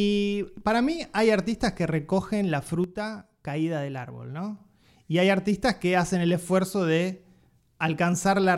y para mí hay artistas que recogen la fruta caída del árbol, ¿no? Y hay artistas que hacen el esfuerzo de alcanzar la